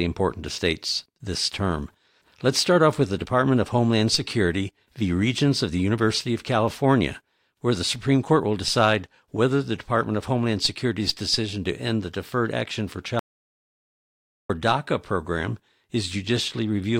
important to states this term. Let's start off with the Department of Homeland Security v. Regents of the University of California where the Supreme Court will decide whether the Department of Homeland Security's decision to end the Deferred Action for Childhood or DACA, program is judicially reviewable